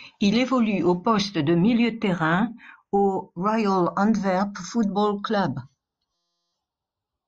Il évolue au poste de milieu de terrain au Royal Antwerp Football Club.